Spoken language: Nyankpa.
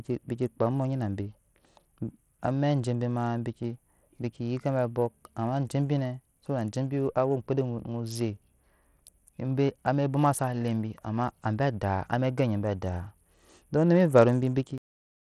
bike bike kpaa ammo anyi nabi amɛk jebi maa biki biki yɛk kebe abɔk amma jebi nɛɛ jebi nɛɛ we amɔkpede ony oze ebe bwoma sa lee bi ama abe adaa aze go enyi amma be adaa num me varo bi